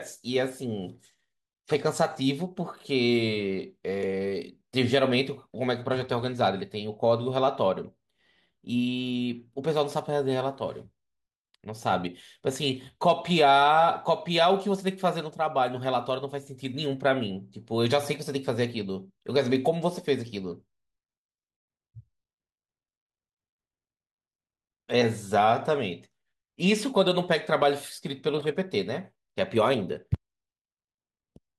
e assim, foi cansativo porque é, tem- geralmente como é que o projeto é organizado? Ele tem o código e o relatório. E o pessoal não sabe fazer relatório. Não sabe. Tipo Assim, copiar, copiar o que você tem que fazer no trabalho, no relatório, não faz sentido nenhum pra mim. Tipo, eu já sei que você tem que fazer aquilo. Eu quero saber como você fez aquilo. Exatamente. Isso quando eu não pego trabalho escrito pelo GPT, né? Que é pior ainda.